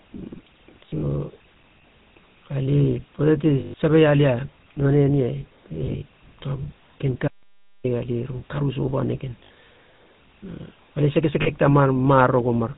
So alie, poata ti sabe ialia none nei e toa kenka hereia lie ron karos oba negen balie sekesekeg ta man maroro go markato